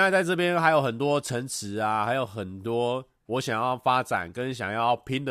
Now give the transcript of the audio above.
在在这边还有很多城池啊，还有很多我想要发展跟想要拼